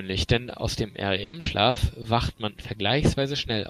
denn aus dem REM-Schlaf wacht man vergleichsweise schnell